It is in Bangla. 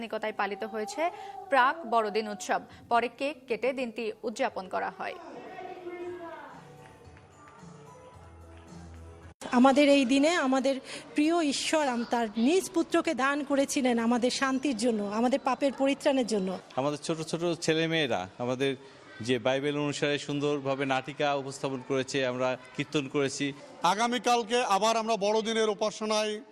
আনুষ্ঠানিকতায় পালিত হয়েছে প্রাক বড়দিন উৎসব পরে কেক কেটে দিনটি উদযাপন করা হয় আমাদের এই দিনে আমাদের প্রিয় ঈশ্বর তার নিজ পুত্রকে দান করেছিলেন আমাদের শান্তির জন্য আমাদের পাপের পরিত্রাণের জন্য আমাদের ছোট ছোট ছেলেমেয়েরা আমাদের যে বাইবেল অনুসারে সুন্দরভাবে নাটিকা উপস্থাপন করেছে আমরা কীর্তন করেছি আগামীকালকে আবার আমরা বড়দিনের উপাসনায়